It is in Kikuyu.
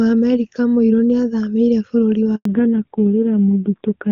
Mũamerika mũirũ nĩathamĩire bũrũri wa Ghana 'kũũrĩra mũthutũkanio